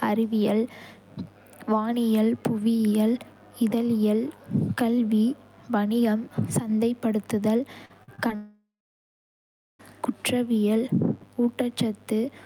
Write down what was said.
அறிவியல், வானியல், புவியியல், இதழியல், கல்வி, வணிகம், சந்தைப்படுத்தல், குற்றவியல், ஊட்டச்சத்து,